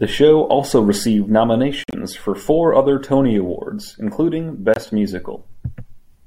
The show also received nominations for four other Tony Awards, including Best Musical.